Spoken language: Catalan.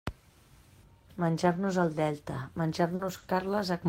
Menjar-nos el Delta, menjar-nos Carles